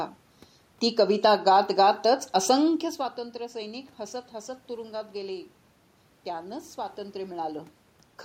ती कविता गात गातच असंख्य स्वातंत्र्य सैनिक हसत हसत तुरुंगात गेले त्यानंच स्वातंत्र्य मिळालं